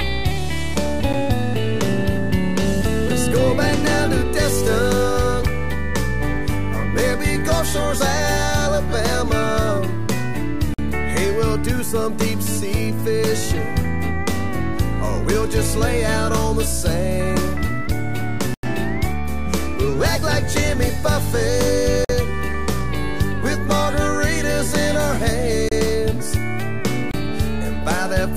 some deep sea fishing Or we'll just lay out on the sand We'll act like Jimmy Buffett With margaritas in our hands And by that